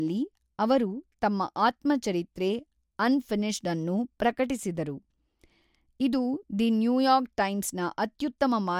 ಅವರು ತಮ್ಮ ಆತ್ಮಚರಿತ್ರೆ ಅನ್‌ಫಿನಿಶ್ಡ್‌ ಅನ್ನು ಪ್ರಕಟಿಸಿದರು, ಇದು ದಿ ನ್ಯೂಯಾರ್ಕ್ ಟೈಮ್ಸ್ ನ ಅತ್ಯುತ್ತಮ